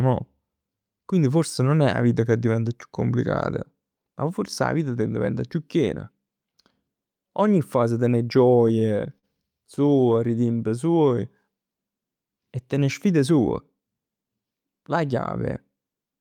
mo. Quindi forse nun è 'a vita che addivent chiù complicata, è forse 'a vita ca diventa chiù chiena. Ogni fase ten 'e gioie soje, 'e tiemp suoje e ten 'e sfide soje. La chiave